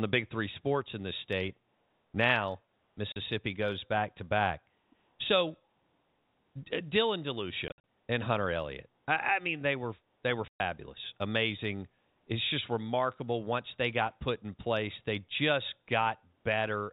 the big three sports in this state. Now, Mississippi goes back to back. So, D- Dylan DeLucia and Hunter Elliott, I, I mean, they were they were fabulous, amazing. It's just remarkable. Once they got put in place, they just got better